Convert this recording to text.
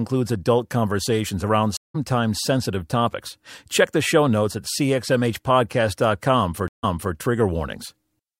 includes adult conversations around sometimes sensitive topics. Check the show notes at cxmhpodcast.com for trigger warnings.